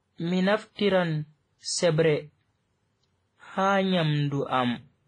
Mi naftiraan sebre ha nyamdu am.